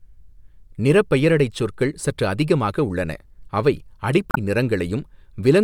நிறப் பெயரடைச் சொற்கள் சற்று அதிகமாக உள்ளன, அவை அடிப்படை நிறங்களையும்